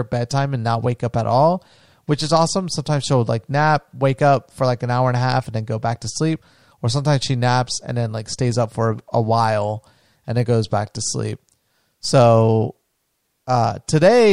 bedtime and not wake up at all, which is awesome. Sometimes she'll like nap, wake up for like an hour and a half and then go back to sleep or sometimes she naps and then like stays up for a while and it goes back to sleep. So uh, today